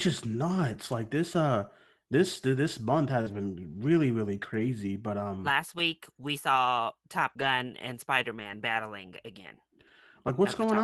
is nuts. Like this, uh, this this month has been really really crazy. But um, last week we saw Top Gun and Spider Man battling again. Like what's going